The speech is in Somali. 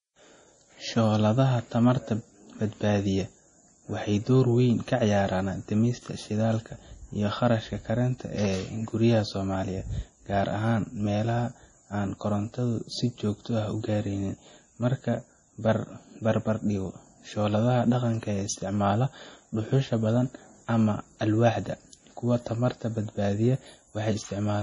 Shooladaha tamarta badbaadiya waxay door weyn ka ciyaaraan dhimista shidaalka iyo kharashka karinta ee guryaha Soomaaliyeed, gaar ahaan meelaha aan korontadu si joogto ah u gaarin. Marka la barbardhigo shooladaha dhaqanka ee isticmaala dhuxusha badan ama alwaaxda, kuwa tamarta badbaadiya waxay isticmaalaan